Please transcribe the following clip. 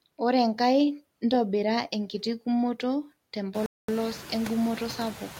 ore enkae ntobira enkiti kumoto te mpolos enkumoto sapuk